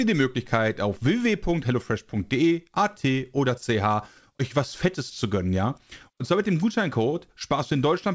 ihr die Möglichkeit, auf www.hellofresh.de, AT oder CH euch was Fettes zu gönnen, ja? Und zwar mit dem Gutscheincode sparst du in Deutschland